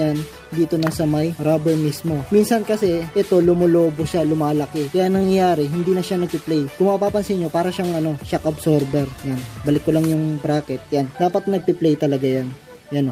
niyan, dito na sa may rubber mismo. Minsan kasi, ito, lumulobo siya, lumalaki. Kaya nangyayari, hindi na siya nagtiplay. Kung mapapansin nyo, para siyang ano, shock absorber. Yan. Balik ko lang yung bracket. Yan. Dapat nagpe-play talaga yan. Yan